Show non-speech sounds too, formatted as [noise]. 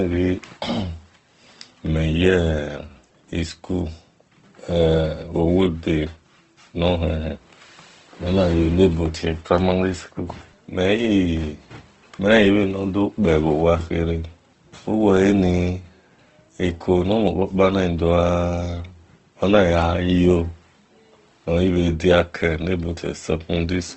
ghami [noise] mhe yi en school [hesitation] owe ebe nohen-hen mhe na yo ni ebo tio li primary school mie, menaye-bhe nawe mokpe bho-owa uwe leni ikowu nomhen kpa no dogha yo no bhe diakhe na tio le secondary school